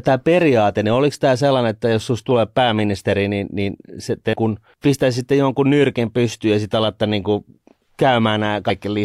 tämä periaate, niin oliko tämä sellainen, että jos sinusta tulee pääministeri, niin, niin se, te kuin pistäisitte jonkun nyrkin pystyyn ja sitten alatte niin kuin käymään nämä kaikki